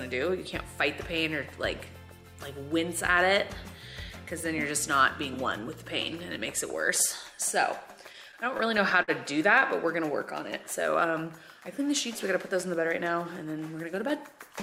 gonna do. You can't fight the pain or like, like wince at it because then you're just not being one with the pain and it makes it worse. So I don't really know how to do that, but we're gonna work on it. So um, I clean the sheets, we gotta put those in the bed right now, and then we're gonna go to bed.